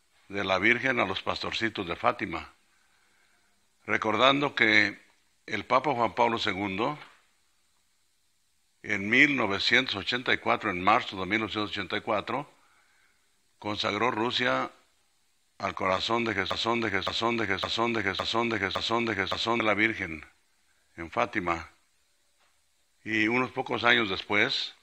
de la Virgen a los pastorcitos de Fátima, recordando que el Papa Juan Pablo II, en 1984, en marzo de 1984, consagró Rusia al corazón de Jesús la Virgen en Fátima. Y unos pocos años después,